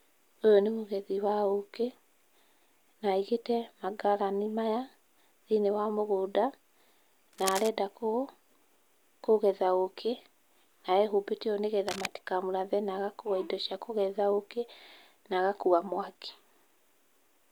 Ũyũ nĩ mũgethi wa ũkĩ na aĩgĩte mangarani maya thĩiniĩ wa mũgũnda na arenda kũgetha ũkĩ na ehumbĩte ũũ nĩ getha matikamũrathe na agakua indo cia kũgetha ũkĩ na agakua mwaki.